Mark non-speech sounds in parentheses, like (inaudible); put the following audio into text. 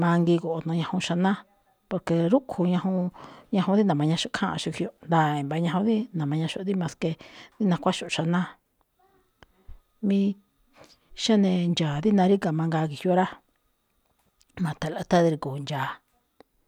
mangiin go̱ꞌo̱ nu̱ñajun xanáá, porque rúꞌkho̱ ñajuun ñajun rí na̱ma̱ñaꞌxo̱ꞌ kháanꞌxo̱ꞌ jyoꞌ. Nda̱a̱ i̱mba̱ ñajun rí na̱ma̱ñaxo̱ꞌ dí maske rí nakuáxo̱ꞌ xanáá. (noise) mí xáne ndxa̱a̱ rí naríga̱ mangaa rá, ma̱tha̱nꞌlaꞌ tháan drígo̱o̱ ndxa̱a̱,